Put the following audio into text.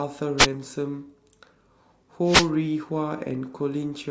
Arthur Ransome Ho Rih Hwa and Colin